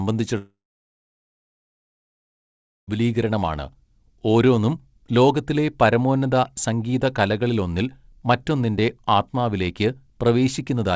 സംബന്ധിച്ചിടത്തോളം, വിപുലീകരണമാണ്, ഓരോന്നും ലോകത്തിലെ പരമോന്നത സംഗീത കലകളിലൊന്നിൽ മറ്റൊന്നിന്റെ ആത്മാവിലേക്ക് പ്രവേശിക്കുന്നതായി